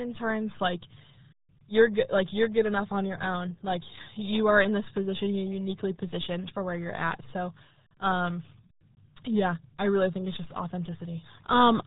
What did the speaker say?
interns like you're good like you're good enough on your own. Like you are in this position, you're uniquely positioned for where you're at. So um yeah, I really think it's just authenticity. Um